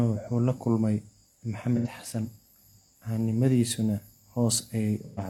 wuxuu la kulmay Maxamed Xassan, caannimadiisuna hoos ayey